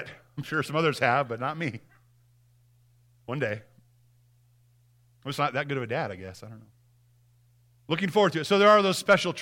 I'm sure some others have, but not me. One day. I just not that good of a dad, I guess. I don't know. Looking forward to it. So, there are those special